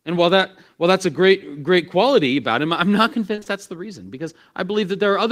And while, that, while that's a great, great quality about him, I'm not convinced that's the reason, because I believe that there are other